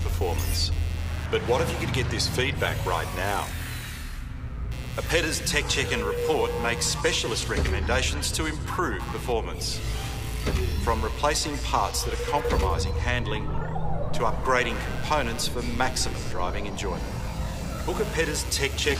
performance. But what if you could get this feedback right now? A Pedders Tech Check and Report makes specialist recommendations to improve performance. From replacing parts that are compromising handling to upgrading components for maximum driving enjoyment. Book a Pedders Tech Check